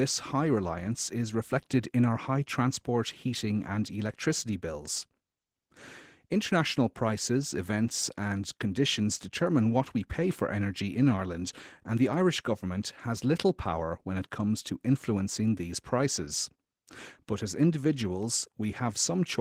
this high reliance is reflected in our high transport, heating, and electricity bills. International prices, events, and conditions determine what we pay for energy in Ireland, and the Irish government has little power when it comes to influencing these prices. But as individuals, we have some